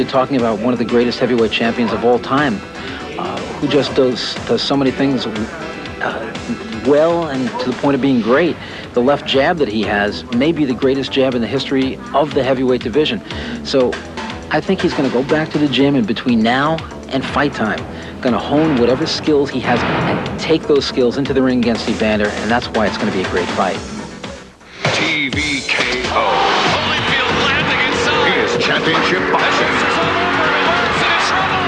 you're talking about one of the greatest heavyweight champions of all time, uh, who just does, does so many things uh, well and to the point of being great. The left jab that he has may be the greatest jab in the history of the heavyweight division. So I think he's going to go back to the gym in between now and fight time, going to hone whatever skills he has and take those skills into the ring against Evander, and that's why it's going to be a great fight. championship boxing.